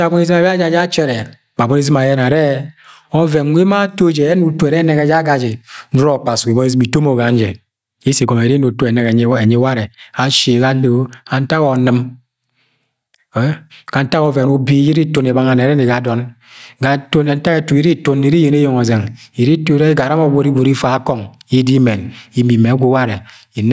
abọni izɨm awa achẹrẹ, ma abọni izɨm aye̱nẹ ẹrẹ ọvẹn nwe̱ emo ato je̱ utu e̱nẹgẹ aga jẹ, nọrọ kpasuk ibọni izɨm ito mọ ga n-je ye̱ isi igọmọ iri inna utu. ẹnẹgẹ e̱nyi warẹ. Ashi ga yẹ odọ ga ntak ọnɨm Ga ntak ọvẹn ubi ye̱ iri itun ibanga nẹrẹ ni ga adọn, ga ntak ẹtu ye̱ iri itun iri iyẹnẹ eyeng ọzɨng. Iri itun ire̱ igara mo̱ gbọgbọri gwud ifẹ akang ida imẹn imi me̱ e̱gwu ware.